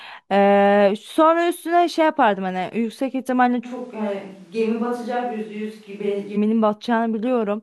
Eee, sonra üstüne şey yapardım hani yüksek ihtimalle çok hani gemi batacak yüzde yüz gibi geminin batacağını biliyorum.